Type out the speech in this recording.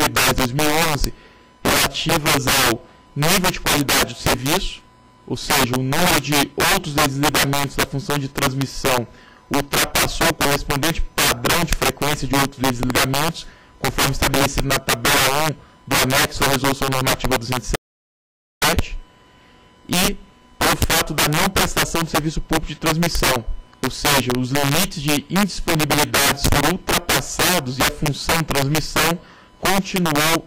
2010-2011 relativas ao nível de qualidade do serviço, ou seja, o número de outros desligamentos da função de transmissão ultrapassou o correspondente padrão de frequência de outros desligamentos, conforme estabelecido na tabela 1 do anexo à Resolução Normativa 270 2007 e pelo fato da não prestação do serviço público de transmissão, ou seja, os limites de indisponibilidades foram ultrapassados e a função transmissão continuou